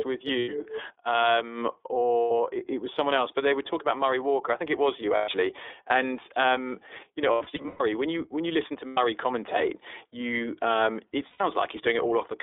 with you um, or it, it, was someone else, but they would talk about Murray Walker. I think it was you actually. And um, you know, obviously Murray, when you when you listen to Murray commentate, you um, it sounds like he's doing it all off the